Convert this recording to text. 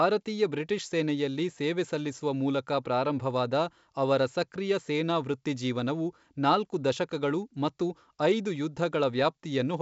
ಭಾರತೀಯ ಬ್ರಿಟಿಷ್ ಸೇನೆಯಲ್ಲಿ ಸೇವೆ ಸಲ್ಲಿಸುವ ಮೂಲಕ ಪ್ರಾರಂಭವಾದ ಅವರ ಸಕ್ರಿಯ ಸೇನಾ ವೃತ್ತಿಜೀವನವು, ನಾಲ್ಕು ದಶಕಗಳು ಮತ್ತು ಐದು ಯುದ್ಧಗಳ ವ್ಯಾಪ್ತಿಯನ್ನು